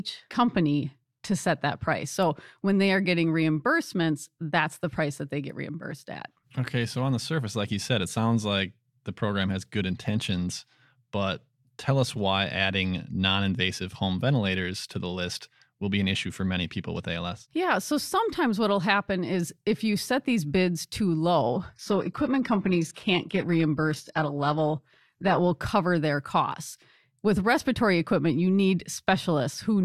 each company to set that price. So, when they are getting reimbursements, that's the price that they get reimbursed at. Okay, so on the surface, like you said, it sounds like the program has good intentions, but tell us why adding non invasive home ventilators to the list will be an issue for many people with ALS. Yeah, so sometimes what'll happen is if you set these bids too low, so equipment companies can't get reimbursed at a level that will cover their costs. With respiratory equipment, you need specialists who